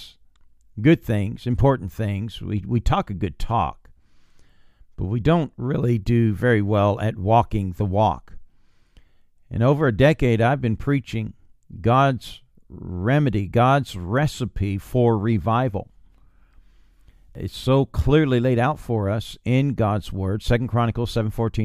good things, important things. We, we talk a good talk, but we don't really do very well at walking the walk. And over a decade, I've been preaching God's remedy, God's recipe for revival. It's so clearly laid out for us in God's word. Second Chronicles 7:14,